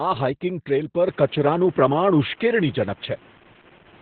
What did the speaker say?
આ hiking trail પર કચરાનું પ્રમાણ ઉશ્કેરણીજનક છે.